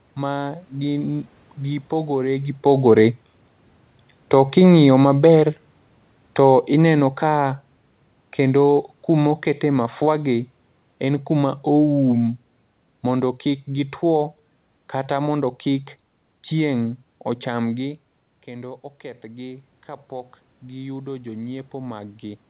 ma gin gipogore gipogore. To king'iyo maber, to ineno ka kendo kumokete mafua gi, en kuma oum, mondo kik gitwo, kata mondo kik chieng' ochamgi, kendo okethgi, ka pok giyudo jonyiepo maggi.